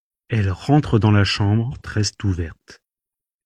Elle rentre dans la chambre, porte reste ouverte.